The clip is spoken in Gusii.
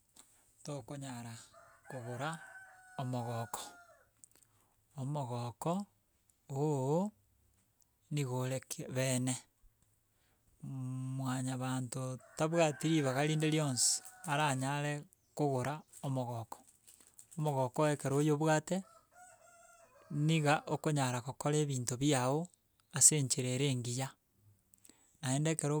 Tokonyara kogora omogoko, omogoko ogo niga ore kebene mmmwanyabanto tabwati ribaga rinde rionsi aranyare kogora omogoko. Omogoko oyo ekero onyebwate niga okonyara gokora ebinto biago ase enchera ere engiya. Naende ekero